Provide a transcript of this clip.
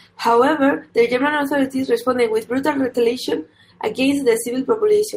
However, the German authorities responded with brutal retaliation against the civil population.